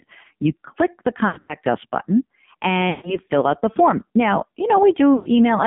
You click the contact us button and fill out the form. Now, you know, we do email